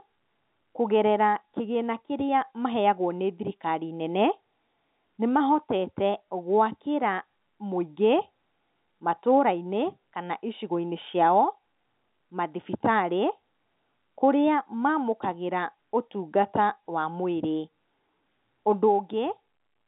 kũgerera kĩgĩna kĩrĩa maheyagwo nĩ thirikari nene, nĩmahotete gwakĩra mũingĩ matũra-inĩ kana icigo-inĩ ciao mathibitarĩ kũrĩa mamũkagĩra ũtungata wa mwĩrĩ. Ũndũ ũngĩ